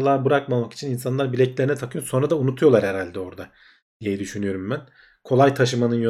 bırakmamak için insanlar bileklerine takıyor. Sonra da unutuyorlar herhalde orada diye düşünüyorum ben. Kolay taşımanın